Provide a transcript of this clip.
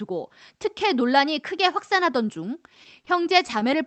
두고 특혜 논란이 크게 확산하던 중 형제 자매를